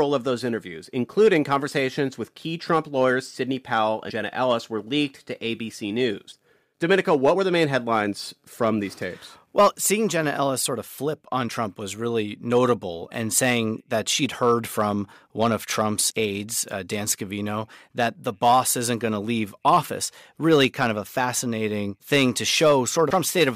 of those interviews, including conversations with key Trump lawyers Sidney Powell and Jenna Ellis, were leaked to ABC News. Domenico, what were the main headlines from these tapes? Well, seeing Jenna Ellis sort of flip on Trump was really notable, and saying that she'd heard from one of Trump's aides, uh, Dan Scavino, that the boss isn't going to leave office. Really kind of a fascinating thing to show sort Trump's state of